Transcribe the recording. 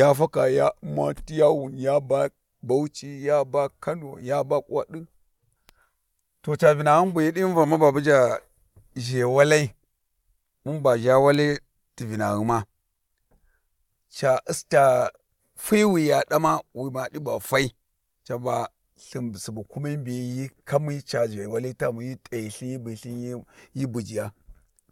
ya faka ya u'ma ti yawun yaba Bauchi yaba kano yaba kuwa din. To vinaghun bu hyi d'i va maba bujja zhewalai, mun ba zha wali ti vinaghuma ca fi wiya dama wi maɗi va fai va lthin subu kumi mbiyayi hyi kami ca zhewali taghumi hyi t'ayin lthin hyi bi lthin hyi bujiya